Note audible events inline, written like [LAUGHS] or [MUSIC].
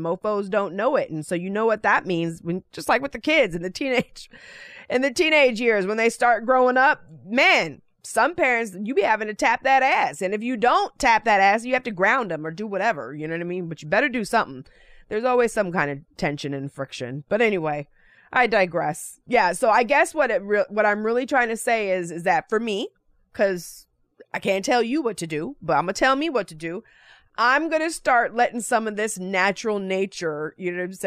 mofos don't know it. And so you know what that means when just like with the kids and the teenage [LAUGHS] in the teenage years when they start growing up, man, some parents you be having to tap that ass. And if you don't tap that ass, you have to ground them or do whatever, you know what I mean? But you better do something there's always some kind of tension and friction. But anyway, I digress. Yeah, so I guess what it re- what I'm really trying to say is is that for me, cuz I can't tell you what to do, but I'm going to tell me what to do. I'm going to start letting some of this natural nature, you know what I'm